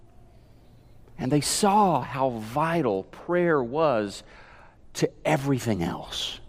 And they saw how vital prayer was to everything else